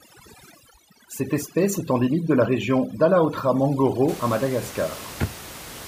Cette espèce est endémique de la région d'Alaotra-Mangoro à Madagascar.